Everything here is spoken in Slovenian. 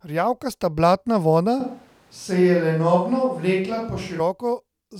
Rjavkasta blatna voda se je lenobno vlekla po široko